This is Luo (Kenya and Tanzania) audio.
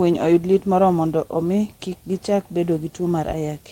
winy oyud liet moromo mondo omi kik gichak bedo gi tuwo mar ayaki.